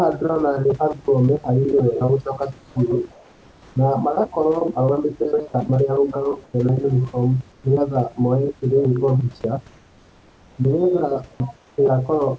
ndĩrona nĩ arũtwo meharĩirie wega gũcoka cukuru, na magakorwo marũgamĩte wega marĩ arũngarũ, mena uniform, nĩgetha moye mbica, nĩgetha ĩgakorũo